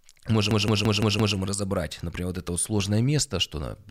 можем разобрать, например, вот это вот сложное место, что,